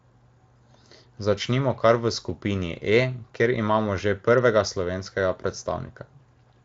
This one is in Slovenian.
Začnimo kar v skupini E, kjer imamo že prvega slovenskega predstavnika.